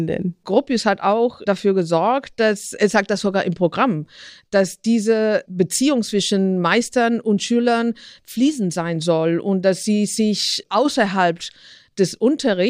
Gropius hat auch dafür gesorgt, dass, er sagt das sogar im Programm, dass diese Beziehung zwischen Meistern und Schülern fließend sein soll und dass sie sich außerhalb des Unterrichts